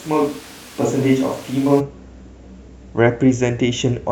percentage of female representation